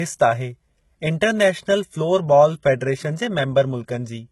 आहे International Floorball Federation जे member मुल्कनि जी।